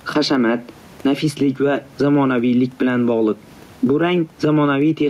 hashamat, nafislik va zamonaviylik bilan bog'liq. Bu rang zamonaviy